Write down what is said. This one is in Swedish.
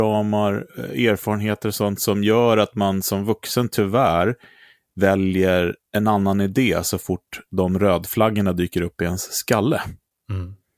tidsramar, eh, erfarenheter och sånt som gör att man som vuxen tyvärr väljer en annan idé så fort de rödflaggorna dyker upp i ens skalle. Mm.